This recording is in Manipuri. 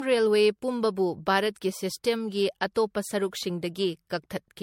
ꯔꯦꯜꯋꯦ ꯄꯨꯝꯕꯕꯨ ꯚꯥꯔꯠꯀꯤ ꯁꯤꯁꯇꯦꯝꯒꯤ ꯑꯇꯣꯞꯄ ꯁꯔꯨꯛꯁꯤꯡꯗꯒꯤ ꯀꯛꯊꯠꯈꯤ꯫